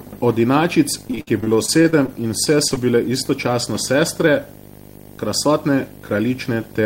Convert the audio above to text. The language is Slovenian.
od inačic jih je bilo sedem in vse so bile istočasno sestre, krasotne kraljične